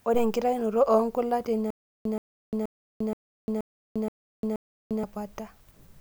Ore enkitainoto oo nkulak teneidipai kilapata.